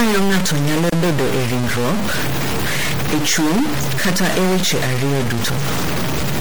Oweyo ng’ato nyalo bedo e ringruok, e chuny, kata e weche ariyogo duto.